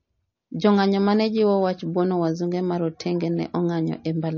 jong'anyo mane jiwo wach bwono wasunge ma rotenge ne ong'anyo e